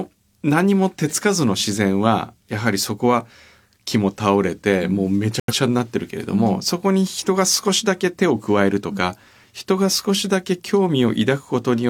何も手つかずの自然はやはりそこは木も倒れてもうめちちゃになってるけれども、うん、そこに人が少しだけ手を加えるとか、うん、人が少しだけ興味を抱くことによ